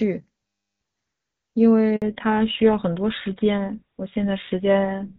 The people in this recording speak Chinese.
剧。因为它需要很多时间，我现在时间